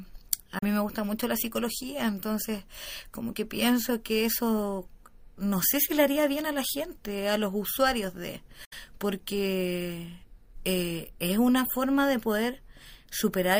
a mí me gusta mucho la psicología, entonces como que pienso que eso, no sé si le haría bien a la gente, a los usuarios de, porque eh, es una forma de poder superar